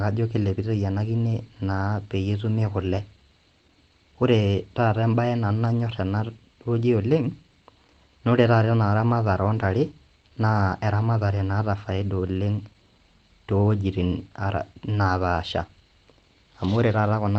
kajo kelepitoi ena kine naa peyie etumi kule ore taata embaye nanyorr nanu tenewueji oleng nore taata ena ramatare ontare naa eramatare naata faida oleng too towojitin ara napaasha amu ore taata kuna